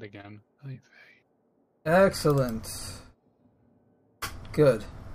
again? Excellent. Good.